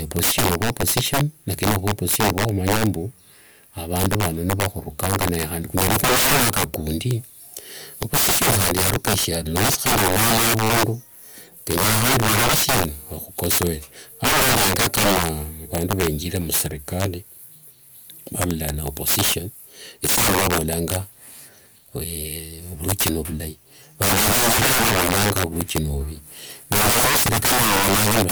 opposition khu opposition, lakini khuve khu opposition vwokhumanya mbu avandu vano nivakhururukanga. Naye handi khunyala khula mwaka kundi, opposition handi yaruka shialo. Niwesi khandi walola avundu kenyekhana vakhole shina vakhukosewe. Nano nolenga kama vandu venjire mserikali, varura ne mopposition vavola isaino vavolanga vuruchi nivulai. Vaerenje ruanyi nivavola mbu vuruchi novuvi, venjire mserikali nikhalano vavolanga